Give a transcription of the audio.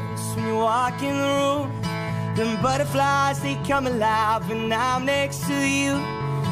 when you walk in the room Them butterflies, they come alive when I'm next to you